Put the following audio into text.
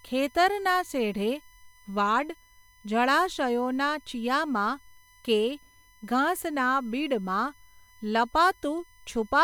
ખેતરના શેઢે, વાડ, જળાશયોના ચીયામાં, કે, ઘાસના બીડમાં, લપાતું, છૂપાતું,